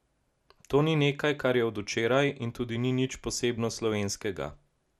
To ni nekaj, kar je od včeraj, in tudi ni nič posebno slovenskega.